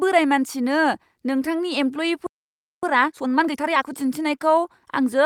बोराय मानसिनो नोंथांनि एमप्ल'इयिफोरा सनमान गैथारै आखु दिन्थिनायखौ आं